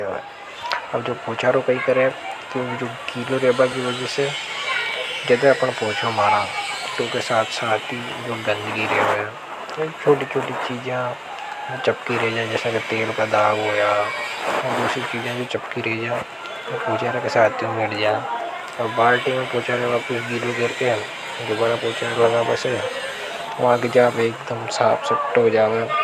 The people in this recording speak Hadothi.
जाए अब जो पूछारों कहीं करें। तो भी जो गीलों रहेबा की वजह से जदा अपना पूछार हमारा तो उसके साथ साथ ही जो गंद गि रेवे है तो एक छोटी-छोटी चीजाएं और चपकी रहे जाएं जैसा तेल पर दाग हो या अगर जोशी जाएं तो जब चपकी रहे जाएं तो पूछार के साथ।